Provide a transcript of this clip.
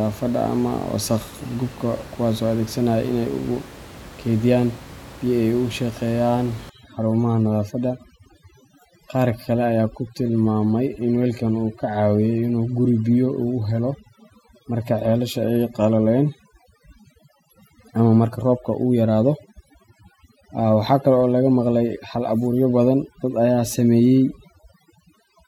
nadaafadda ama wasakh qubka kuwaasoo adeegsanaya si ay ugu kaydiyaan biyo ay ugu shaqeeyaan xarumaha nadaafadda. Qaar kale ayaa ku tilmaamay in weelkan uu ka caawiyey inuu guri biyo ugu helo marka ceelasha ay qalaleen, ama marka roobka uu yaraado. Waxa kale oo laga maqlay hal abuuryo badan dad ayaa ka sameeyey